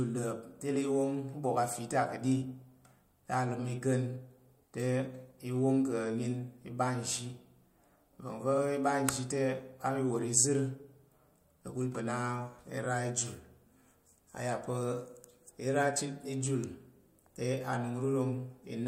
ɗa̱p te i le i wong i bowk afi ta ka̱ɗi te alum i gan te i wong ka nyin i ɓu nzhi nva̱ng va̱ i ɓa nzhi te mi ɓa mi wor izər ka̱kul pa̱ na i ra i jul a ya pa i ra chit i jul te anungrurong i